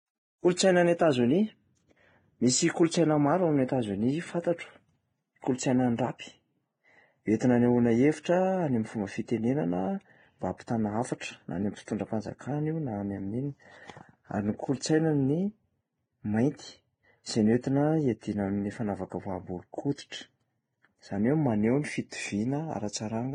Kolontsaina any Etazonia, misy kolontsaina maro ao amin'i Etazonia fantatro: kolontsainan'ny rap, hoentina anehoana hevitra any am'fomba fitenenana mba hampitana hafatra na any am'fitondram-panjakana io na any amin'inona. Ary ny kolontsainan'ny mainty zay noentina iadiana amin'ny fanavakavaham-bolon-koditra, zany hoe maneho ny fitoviana ara-tsaranga,